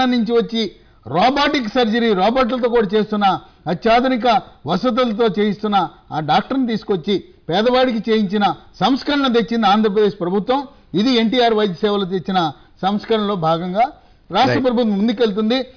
నుంచి వచ్చి robotic surgery రోబోట్లతో కూడా చేస్తున్న అత్యాధునిక వసతులతో చేయిస్తున్న ఆ డాక్టర్ని తీసుకొచ్చి పేదవాడికి చేయించిన సంస్కరణ తెచ్చింది ఆంధ్రప్రదేశ్ ప్రభుత్వం ఇది ఎన్టీఆర్ వైద్య సేవలు తెచ్చిన సంస్కరణలో భాగంగా రాష్ట్ర ప్రభుత్వం ముందుకెళ్తుంది